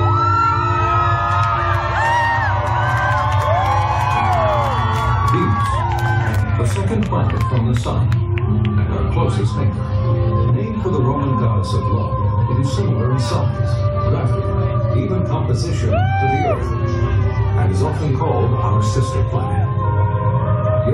Frankenstein, and our closest neighbor. Named for the Roman goddess of love, it is similar in size, gravity, even composition to the Earth, and is often called our sister planet.